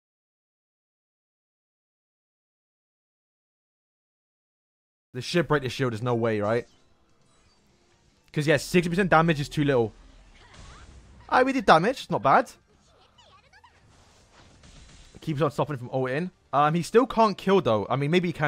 Okay, we'll do this. The ship break the shield. There's no way, right? Because, yes, 60% damage is too little. Aye, right, we did damage. It's not bad. Keeps on stopping from in. Um, he still can't kill, though. I mean, maybe he can